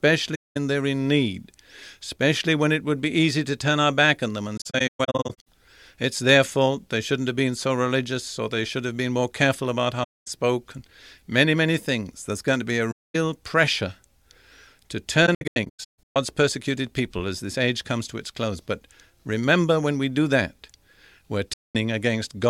especially when they're in need, especially when it would be easy to turn our back on them and say, well, it's their fault, they shouldn't have been so religious, or they should have been more careful about how spoke. Many, many things. There's going to be a real pressure to turn against God's persecuted people as this age comes to its close. But remember when we do that, we're turning against